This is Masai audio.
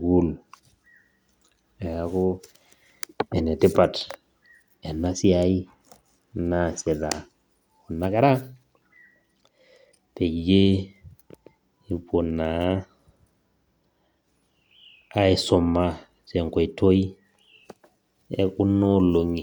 sukuul. Neeku enetipat enasiai naasita kuna kera, peyie epuo aisuma tenkoitoi ekunoolong'i.